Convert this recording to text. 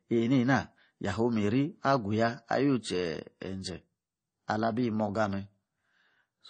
einei na yo mi ri agwu ya aguu chi enze ala biyi moga me